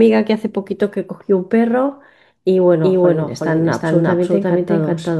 amiga que hace poquito que cogió un perro y bueno, jolín, están absolutamente encantados.